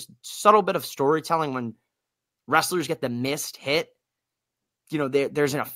subtle bit of storytelling when wrestlers get the missed hit. You know, there, there's an